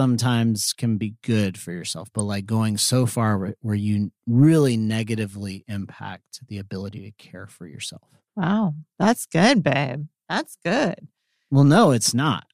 sometimes can be good for yourself, but like going so far where, where you really negatively impact the ability to care for yourself. Wow, that's good, babe. That's good. Well, no, it's not.